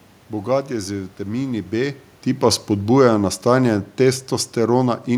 Bogat je z vitamini B, ti pa spodbujajo nastajanje testosterona